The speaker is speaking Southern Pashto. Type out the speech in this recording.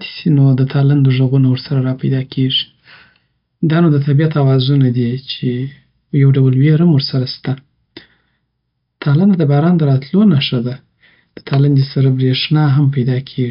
سی نو د تالاندو ږغونه ورسره را پیدا کیږی دا نو د طبیعت اوازونه دی چی ویو ډول ویره هم ورسره سته تالنده دباران د راتلو نښه ده دتالندی سره پریښنا هم پیداکیږی